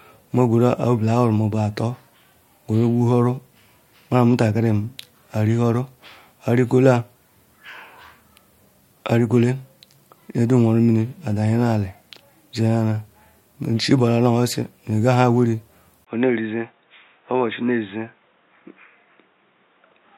me kweru akalawurum mabu eto kweru gbuwuru maa nu omutakirim ariwuru, arikwolan, arikwule, nyedum wuru mini adayere ali sheru eyara, chibolam nu oshioshi nyeka baa wuri bene erije obuchi ne jijie